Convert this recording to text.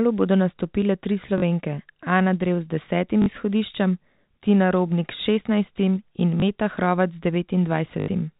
bodo nastopile tri Slovenke Ana Drev z desetim izhodiščem, Tina Robnik s šestnajstim in Meta Hrovat z devetindvajsetim.